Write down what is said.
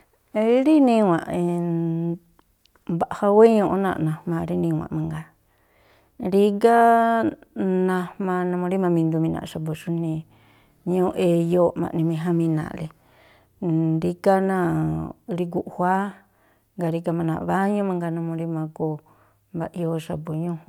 Rí niwa̱nꞌ mbaꞌja wéñuuꞌ ú náa̱ꞌ najmaa rí niwa̱nꞌ mangaa, rígá najmaa numuu rí mamindumina̱ꞌ xa̱bu̱ xújnii, ñúúꞌ eyóo̱ꞌ ma̱ꞌniméjámina̱a̱ꞌle. rígá náa̱ꞌ rí guꞌjuáá, jngáa̱ rígá má náa̱ꞌ báñú mangaa numuu rí ma̱goo mba̱ꞌyoo xa̱bu̱